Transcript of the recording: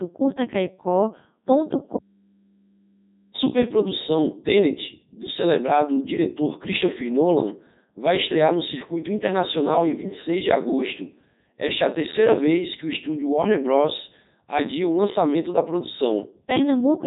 www.curtacaicó.com.br. superprodução Tenet, do celebrado diretor Christopher Nolan, vai estrear no circuito internacional em 26 de agosto. Esta é a terceira vez que o estúdio Warner Bros. adia o lançamento da produção. Pernambuco